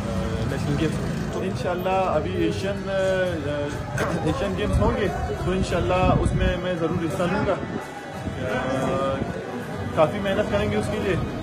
national games इन अभी Asian Asian games होंगे तो इन उसमें मैं ज़रूर हिस्सा लूँगा काफ़ी मेहनत करेंगे उसके लिए